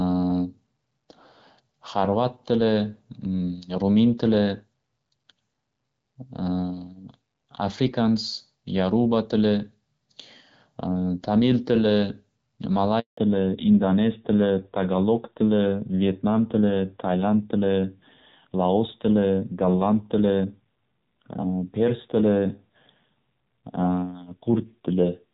xarvat tili, rumin tili, afrikans yaruba tili, kamil tili, malay tili, indanez tili, tagalok tili, vetnam tili, tailand tili, laus tili, galland tili, pers tili, qurt tili.